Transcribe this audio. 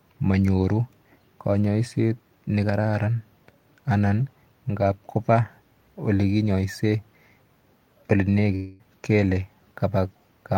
manyoru kanyaiset anan ngap kopa ole kinyaise ole nekit kele kapa